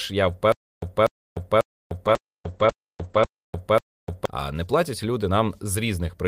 ж я впевнений, А не платять люди нам з різних